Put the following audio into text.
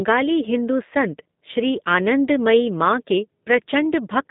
बंगाली हिंदू संत श्री आनंदमयी मां के 'प्रचंड भक्त'